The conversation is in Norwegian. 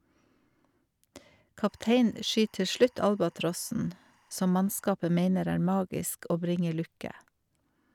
Kapteinen skyt til slutt albatrossen , som mannskapet meiner er magisk og bringer lukke.